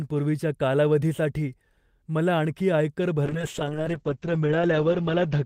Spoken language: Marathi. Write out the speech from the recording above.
वर्षांपूर्वीच्या कालावधीसाठी मला आणखी आयकर भरण्यास सांगणारे पत्र मिळाल्यावर मला